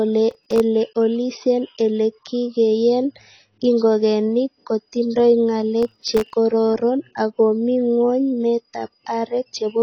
kole ele olisien ele kikenyen ingogenik kotindoi ngalek che kororoon, ak komi ngwony meetab areek chebo